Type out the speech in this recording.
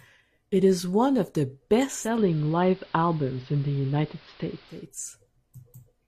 It is one of the best-selling live albums in the United States.